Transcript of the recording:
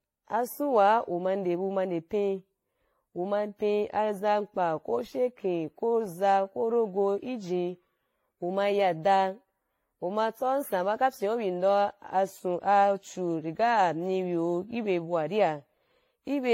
Ason wa u ma nde bu ma nde pyin u ma pyin a zamkpa ko fyaken ko za ko rogo ki jen u ma ya da u ma tsau san ba kapya u bi ndo ason achu ri ga myi hwoo i bye abo wa ria ki